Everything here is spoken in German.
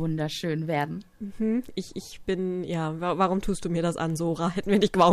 wunderschön werden. Mhm. Ich, ich bin, ja, warum tust du mir das an, Sora? Hätten wir nicht